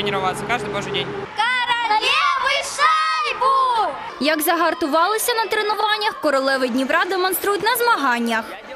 потренуватися. Кожен божий день. Королеви шайбу! Як загартувалися на тренуваннях, королеви Дніпра демонструють на змаганнях.